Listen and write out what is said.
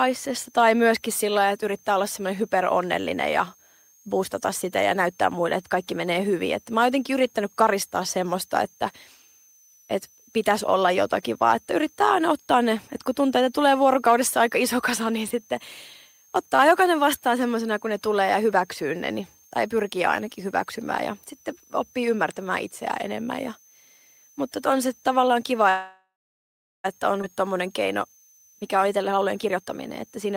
shaisessa tai myöskin sillä että yrittää olla semmoinen hyperonnellinen ja boostata sitä ja näyttää muille, että kaikki menee hyvin. Et mä oon jotenkin yrittänyt karistaa semmoista, että, että pitäisi olla jotakin, vaan että yrittää aina ottaa ne. Että kun tunteita tulee vuorokaudessa aika iso kasa, niin sitten ottaa jokainen vastaan semmoisena, kun ne tulee ja hyväksyy ne. Niin, tai pyrkii ainakin hyväksymään ja sitten oppii ymmärtämään itseään enemmän ja – mutta on se tavallaan kiva, että on tuommoinen keino, mikä on itselle laulujen kirjoittaminen, että siinä